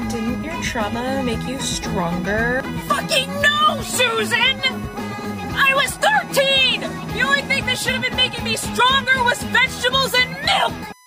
trauma make you stronger? Fucking no, Susan! I was 13! The only thing that should have been making me stronger was vegetables and